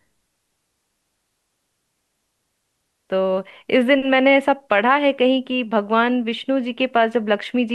तो इस दिन मैंने ऐसा पढ़ा है कहीं कि भगवान विष्णु जी के पास जब लक्ष्मी जी